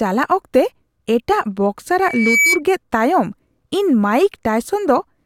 ᱪᱟᱞᱟᱜ ᱚᱠᱛᱮ ᱮᱴᱟᱜ ᱵᱚᱠᱥᱟᱨᱟᱜ ᱞᱩᱛᱩᱨ ᱜᱮᱫ ᱛᱟᱭᱚᱢ ᱤᱧ ᱢᱟᱭᱤᱠ ᱴᱟᱤᱥᱚᱱ ᱫᱚ